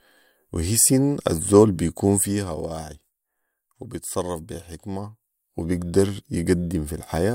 وهي سن الزول بيكون فيها واعي وبيتصرف وبي حكمة وبيقدر يقدم في الحياه